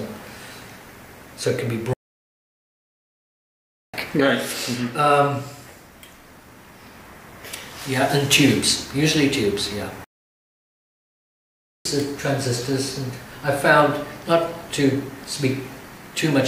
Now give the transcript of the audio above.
so it can be brought back. Right. Mm-hmm. Um, yeah, and tubes, usually tubes, yeah. is uh, transistors, and I found not to speak too much